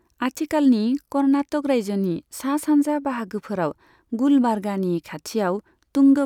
आथिखालनि कर्नाटक रायजोनि सा सानजा बाहागोफोराव गुलबार्गानि खाथिआव